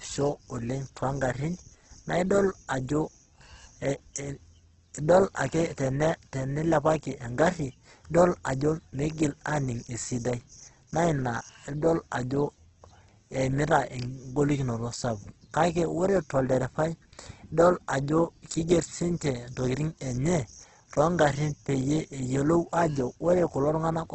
toong'arin naa idol ake ajo tenieileoaki eng'ari idol ajo meitoki aning' esidai naa ina pee idol ajo eimita en'golikinoto sapuk, kakeore tolderefai keiger siininche intokining' enye toong'arin peyie eyiolou ajo ore kulo tung'anak